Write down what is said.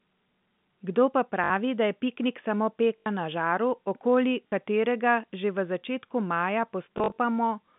Kdo pa pravi, da je piknik samo peka na žaru, okoli katerega že v začetku maja postopamo